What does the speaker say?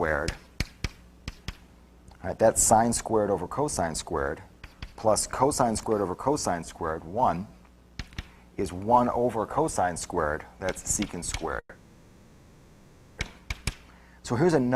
squared, all right, that's sine squared over cosine squared, plus cosine squared over cosine squared, 1, is 1 over cosine squared, that's secant squared. So here's